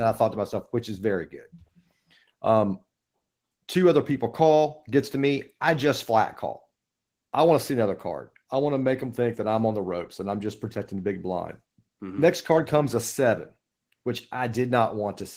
I thought to myself which is very good um two other people call gets to me i just flat call i want to see another card i want to make them think that i'm on the ropes and i'm just protecting the big blind mm-hmm. next card comes a seven which i did not want to